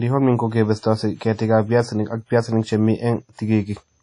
Dehaulming ko kebestosi ketiikap piasinik ak piasinik che mi ang' tigiitik